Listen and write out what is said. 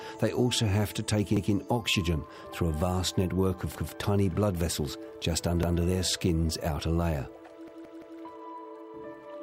they also have to take in oxygen through a vast network of tiny blood vessels just under their skin's outer layer.